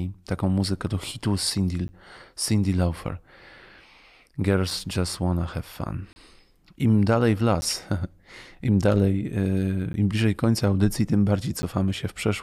taką muzykę do hitu Cindy, Cindy Laufer. Girls just wanna have fun. Im dalej w las, im dalej, e, im bliżej końca audycji, tym bardziej cofamy się w